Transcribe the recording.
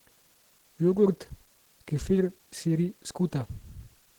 Jogurt, kefir, siri, skuta.